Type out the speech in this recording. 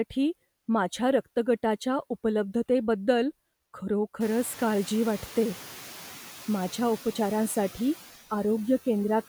माझ्या रक्तगटाच्या उपलब्धतेबद्दल खरोखरच काळजी वाटते. माझ्या उपचारांसाठी आरोग्य केंद्राकडे